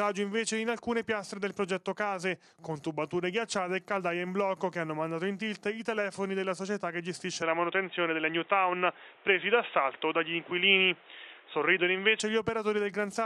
disagio invece in alcune piastre del progetto case, con tubature ghiacciate e caldaie in blocco che hanno mandato in tilt i telefoni della società che gestisce la manutenzione della Newtown, presi d'assalto dagli inquilini. Sorridono invece gli operatori del Gran